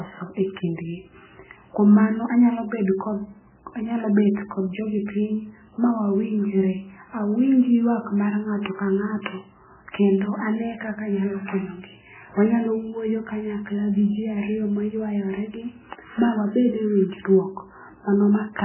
okoso e kindgi. Kuom mano anyalo bet kod jogi piny ma wawinjre, awinj ywak mar ng'ato ka ng'ato kendo ane kaka anyalo konyogi. Wanyalo wuoyo kanyakla gi ji ariyo maywayoregi ma wabed e winjruok mano makare.